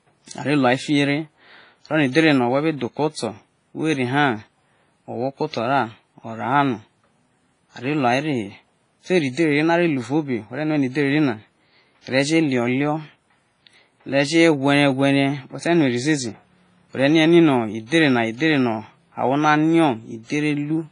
Are lua ererue we the ri dhere ri no are lu evao obe were rue no idhere re ri na ere̱ jo woho ere̱ jo werie wete rio obe ziezi were imo edheru no̱ ahwo ni arie edheru